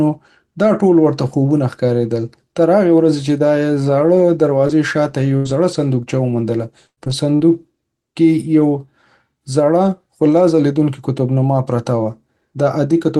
خو دا ټول ورته خوبونه ښکارېدل... تر هغې ورځې چې یې د زاړه دروازې تر شاته یوه زړې صندوقچه وموندله. په صندوق کې یوه زړه، خو لا ځلېدونکې قطب‌نما پرته وه. دا عادي